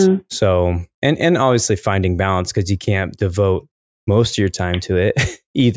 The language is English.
Mm-hmm. So, and and obviously finding balance because you can't devote most of your time to it